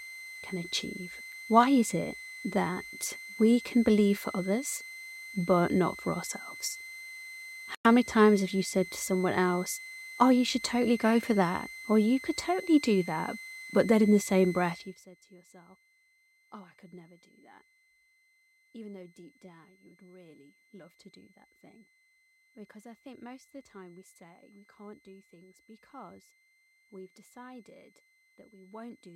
can achieve. Why is it that we can believe for others, but not for ourselves? How many times have you said to someone else, Oh, you should totally go for that, or you could totally do that, but then in the same breath, you've said to yourself, Oh, I could never do that. Even though deep down you would really love to do that thing. Because I think most of the time we say we can't do things because we've decided that we won't do